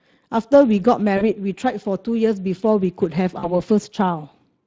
after we got married we tried for two years before we could have first child